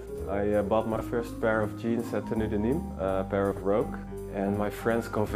I uh, bought my first pair of jeans at Tenue de Nîmes, uh, a pair of Rogue. And my friends convinced